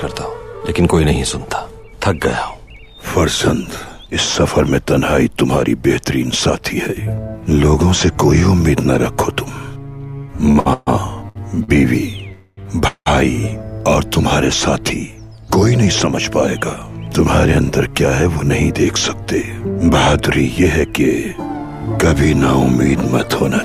करता हूँ लेकिन कोई नहीं सुनता थक गया हूँ फरसंद इस सफर में तन्हाई तुम्हारी बेहतरीन साथी है लोगों से कोई उम्मीद न रखो तुम माँ बीवी भाई और तुम्हारे साथी कोई नहीं समझ पाएगा तुम्हारे अंदर क्या है वो नहीं देख सकते बहादुरी ये है कि कभी ना उम्मीद मत होना